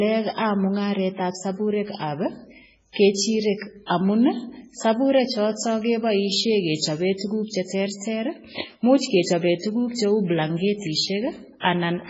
ngalek ab mungaret ab saburek ab kechireek amuun ii saburek chotoon kebaisheen kechapeen tuguuk che terter ii , imuuch kechapeen tuguuk che uu blanketisheek anan